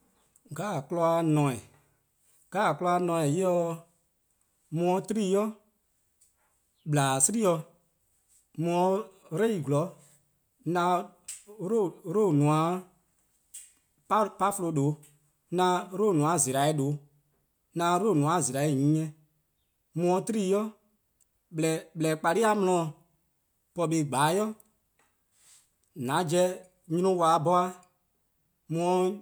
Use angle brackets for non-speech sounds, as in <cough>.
'Kmo 'jeh-a ne-eh, 'kmo 'jeh-a :ne-eh eh :se mu 'de 'kpa ken, 'ple gwie' bo-dih, mu 'de 'dlou 'zorn, 'na 'dlou: nomor-a <hesitation> buo' :due', 'na :dlou: nomor-a zolo-eh :due', 'na 'blou: nomor-a zolo-eh+ nyieh, mu 'de 'kpa ken, <hesitation> ple kpala'+-a 'di-dih, po buh+ gba 'i, :an 'jeh 'tmeor+ 'bhorn-eh, mu